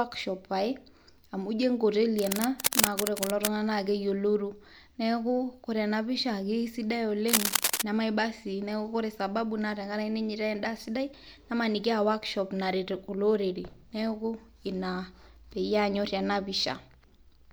workshop pae, amu ijo enkoteli ena naa ore kulo tung'ana naa keyioloro, neaku Kore ena pisha keaisidai oleng' nemaiba sii neaku Kore sababu nai tenkara ake keinyaitai endaa sidai nemaaniki e workshop naret kulo orere. Neaku Ina peiyee anymore ena pisha.